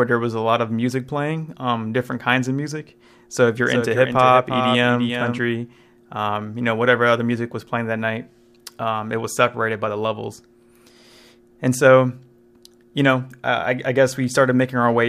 there was a lot of music playing, um, different kinds of music. So if you're into hip hop, EDM, country, um, you know whatever other music was playing that night, um, it was separated by the levels. And so, you know, I, I guess we started making our way